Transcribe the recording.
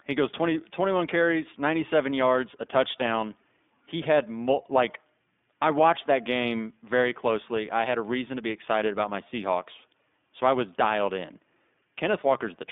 he goes 20, 21 carries, 97 yards, a touchdown. He had mo- like I watched that game very closely. I had a reason to be excited about my Seahawks. So I was dialed in. Kenneth Walker's the